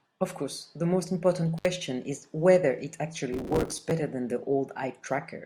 Of course, the most important question is whether it actually works better than the old eye tracker.